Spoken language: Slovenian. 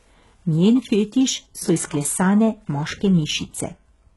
Njen fetiš so izklesane moške mišice.